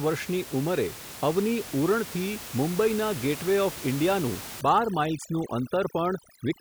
વર્ષની ઉંમરે, અવનિ ઉરણથી, મુંબઈના ગૅટ વે ઓફ ઇન્ડિયાનું, બાર માઈલ્સનું અંતર પણ,